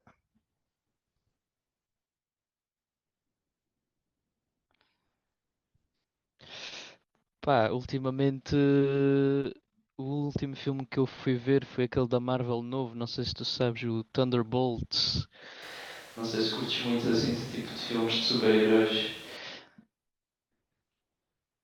pá, ultimamente, o último filme que eu fui ver foi aquele da Marvel novo. Não sei se tu sabes, o Thunderbolts. Não sei se curtes muito assim de tipo de filmes de super-heróis.